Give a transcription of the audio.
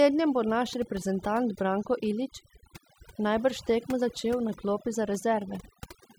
slednjem bo naš reprezentant Branko Ilič najbrž tekmo začel na klopi za rezerve,